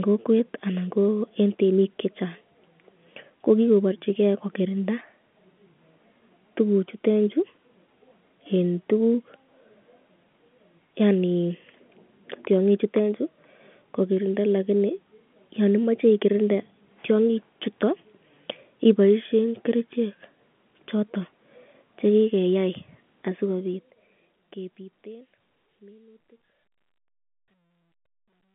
kokwet anan ko temik chechang ko kikobarchiken kokirinda tukukchutechu ,yon imache ikirinde tyongik chuton iboishen kerichek choton chekikeyai sikobit kebiten minutik .